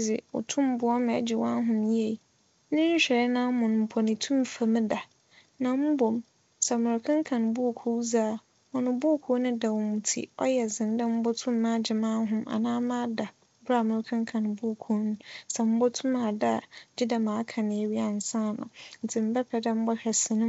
dze, otum boa wo ma egye w'ahom yie. Ne nhwɛ noara mu no, itum fa mu da na mbom sɛ merekenkan buukuu dze a, ͻno buukuu no dɛw ntsi ͻyɛ dzen dɛ mobotum m'agye m'ahom anaa m'ada ber a merekankan buukuu no. Sɛ mobotum ada a, gyedɛ makenkan ewie ansaana. Ntsi mebɛpɛ dɛ mobͻhwɛ sin